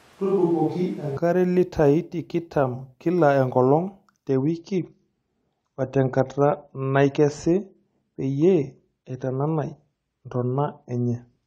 Tubukoki enkare litaii tikitam kila enkolong' te wiki otenkata naikesi peyie eitananai ntona enye.